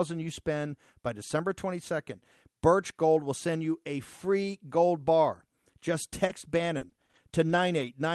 you spend by December 22nd, Birch Gold will send you a free gold bar. Just text Bannon to 989898